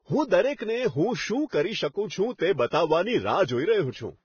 હું દરેકને હું શું કરી શકું છું તે બતાવવાની રાહ જોઈ રહ્યો છું.